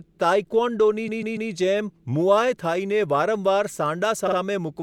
તાઈ ક્વોન દોની જેમ મુઆય થાઈને વારંવાર સાન્ડા સામે